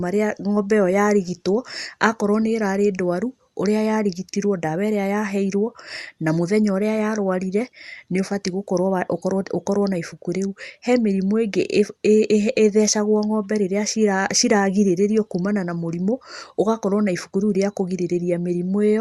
marĩa ng'ombe ĩyo yarigitwo, akorwo nĩ ĩrarĩ ndwaru, ũrĩa yarigitirwo, ndawa irĩa yaheirwo na mũthenya ũrĩa yarwarire, nĩũbatiĩ gũkorwo na ibuku rĩu. He mĩrimũ ĩngĩ ĩthecagwo ng'ombe rĩrĩa ciragirĩrĩrio kuumana na mĩrimũ, ũgakorwo na ibũkũ rĩu rĩa kũgirĩrĩria mĩrimũ